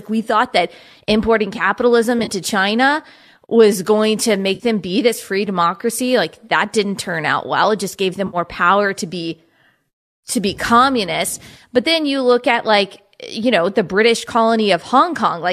Like we thought that importing capitalism into China was going to make them be this free democracy. Like that didn't turn out well. It just gave them more power to be to be communist. But then you look at like, you know, the British colony of Hong Kong, like